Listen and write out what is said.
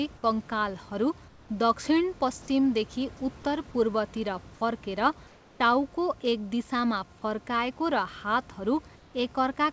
कङ्कालहरू दक्षिणपश्चिमदेखि उत्तरपूर्वतिर फर्केर, टाउको एक दिशामा फर्काएको र हातहरू एकअर्काका